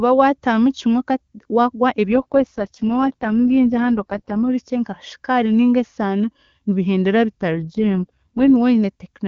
waatamu kimwe wa- wa- ebyokukozesa kimwe waatamu bingi ahandi okatamu bikye nka shukaari ninga esaano, nibihendera bitarugiremu, mbwenu woine